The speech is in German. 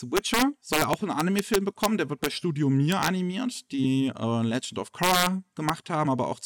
Witcher, soll er auch einen Anime-Film bekommen. Der wird bei Studio Mir animiert, die äh, Legend of Korra gemacht haben, aber auch